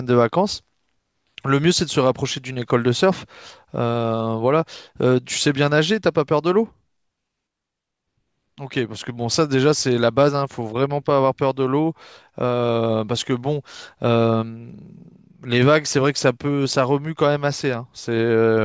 de vacances, le mieux c'est de se rapprocher d'une école de surf. Euh, voilà. Euh, tu sais bien nager, t'as pas peur de l'eau? Ok, parce que bon, ça déjà c'est la base, hein, faut vraiment pas avoir peur de l'eau, euh, parce que bon, euh, les vagues, c'est vrai que ça peut, ça remue quand même assez, hein, c'est euh,